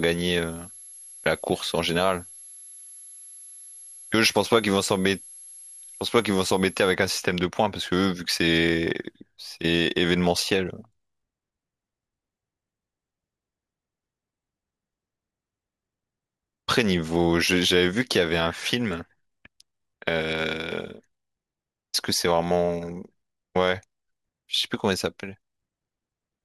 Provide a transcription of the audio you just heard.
gagné euh, la course en général. Eux, je pense pas qu'ils vont s'embêter, je pense pas qu'ils vont s'embêter avec un système de points parce que eux, vu que c'est, c'est événementiel. Après, niveau, je- j'avais vu qu'il y avait un film. euh, est-ce que c'est vraiment... Ouais, Je sais plus comment il s'appelle.